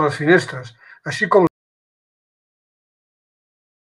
de les finestres, així com